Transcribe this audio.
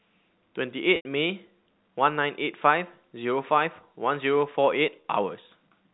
twenty eight May one nine eight five zero five one zero four eight hours